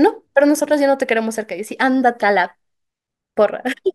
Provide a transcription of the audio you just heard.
no, pero nosotros ya no te queremos cerca. Y yo así, ándate a la Porra.